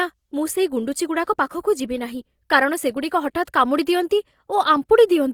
ନା, ମୁଁ ସେଇ ଗୁଣ୍ଡୁଚିଗୁଡ଼ାକ ପାଖକୁ ଯିବି ନାହିଁ କାରଣ ସେଗୁଡ଼ିକ ହଠାତ୍ କାମୁଡ଼ିଦିଅନ୍ତି ଓ ଆମ୍ପୁଡ଼ିଦିଅନ୍ତି।